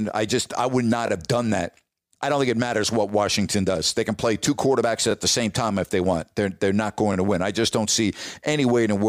I just I would not have done that I don't think it matters what Washington does. They can play two quarterbacks at the same time if they want. They're, they're not going to win. I just don't see any way in the